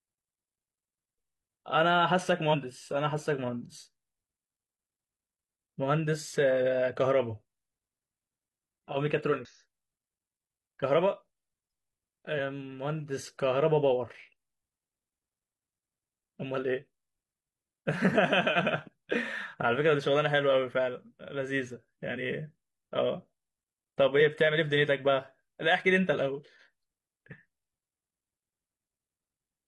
انا حاسك مهندس انا حاسك مهندس مهندس آه، كهرباء او ميكاترونكس كهرباء آه، مهندس كهرباء باور امال ايه على فكرة دي شغلانة حلوة أوي فعلا لذيذة يعني اه طب بتعمل ايه في دنيتك بقى؟ لا احكي لي انت الأول